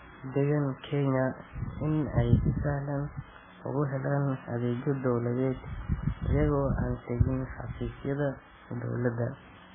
dagan kenya in ay si sahlan ugu helan adeegyo dowladhed ayidho an tagin xafisyadha dowlada.